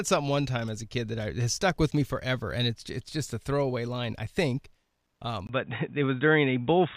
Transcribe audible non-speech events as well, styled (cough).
something one time as a kid that I, has stuck with me forever, and it's it's just a throwaway line, I think. Um, but (laughs) it was during a